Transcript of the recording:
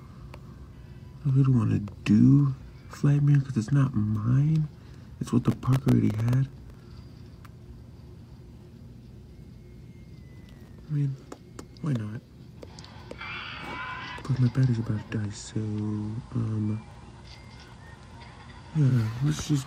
I really want to do mirror because it's not mine. It's what the park already had. I mean, why not? But my battery's about to die, so, um let's just